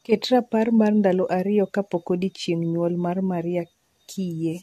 Ket rapar mar ndalo ariyo kapok odiechieng' nyuol mar Maria kiyie.